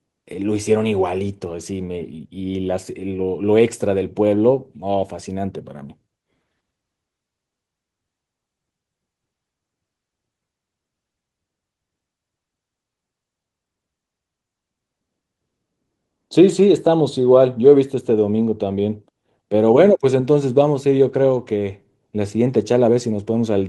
eh, lo hicieron igualito, así, me, y y las, lo, lo extra del pueblo, oh, fascinante para mí. Sí, sí, estamos igual. Yo he visto este domingo también. Pero bueno, pues entonces vamos a ir, yo creo que la siguiente charla a ver si nos ponemos al